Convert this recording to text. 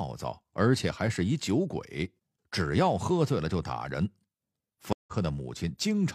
躁，而且还是一酒鬼，只要喝醉了就打人。弗克的母亲经